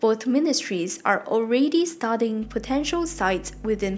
both ministries are already studying potential sites within